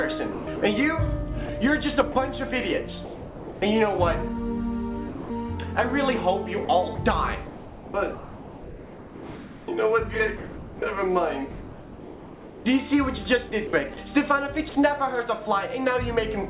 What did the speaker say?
person. And you, you're just a bunch of idiots. And you know what? I really hope you all die. But, you know what, Greg? Never mind. Do you see what you just did, Greg? Stefanovich never hurts a fly, and now you make him